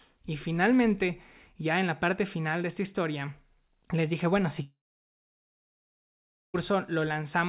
Y finalmente, ya en la parte final de esta historia, les dije, bueno, si curso lo lanzamos